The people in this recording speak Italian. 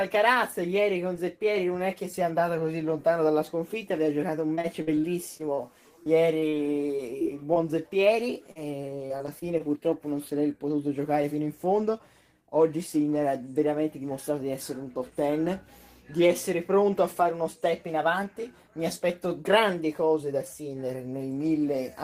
Alcaraz. Ieri con Zeppieri non è che sia andato così lontano dalla sconfitta, aveva giocato un match bellissimo ieri il buon Zeppieri e alla fine purtroppo non se l'è potuto giocare fino in fondo. Oggi Sinner ha veramente dimostrato di essere un top 10, di essere pronto a fare uno step in avanti. Mi aspetto grandi cose da Sinner nei mille